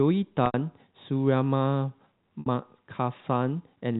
Joel Tan Suratman Markasan and